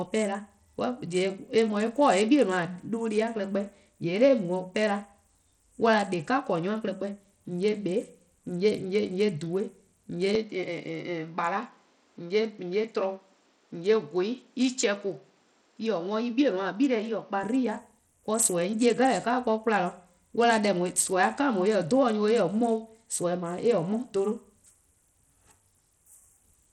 'pehn 'da. :yee' eh mor eh 'kor-dih eh 'bei'-a 'dhu-deh+-a klehkpeh 'weh, :yee' eh 'da eh mu-dih 'pehn 'da. :mor on 'de :deka' :korn-nyor+-a klehkpeh :on 'ye :bee', :on 'ye :dhui', :on 'ye :bala', :on 'ye tlo, :on 'ye :gwean'+ en chehn :koo:, eh-a 'worn en 'bei'-a gle+-a kpa 'dlu yai'. Nimi 'on 'ye-a deh 'jeh 'de 'kwla, :mor on 'de nimi :daa eh-a' 'dhu 'o nyor+ eh-a' 'mo 'o. Nimi :daa en 'mo dholo-'. '